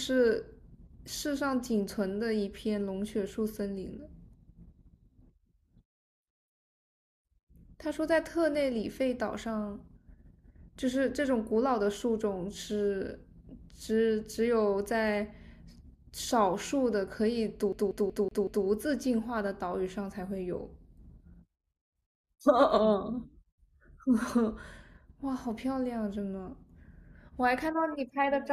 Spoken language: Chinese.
是世上仅存的一片龙血树森林了。他说，在特内里费岛上，就是这种古老的树种是只只有在少数的可以独自进化的岛屿上才会有。嗯 哇，好漂亮啊，真的！我还看到你拍的照